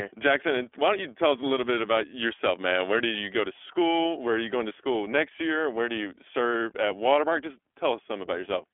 here. Jackson, why don't you tell us a little bit about yourself, man? Where did you go to school? Where are you going to school next year? Where do you serve at Watermark? Just tell us some about yourself.